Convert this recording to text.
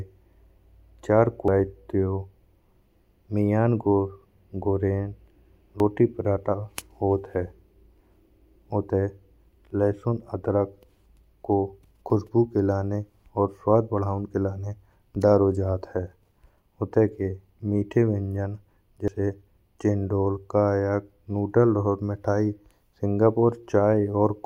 रोटी पराठा होत है। उठे लहसुन अदरक को खुशबु के लाने और स्वाद बढ़ाउन के लाने दारो जात है। उठे मीठे व्यंजन जैसे चंडोल कायक नूडल और मिठाई और सिंगापुर चाय और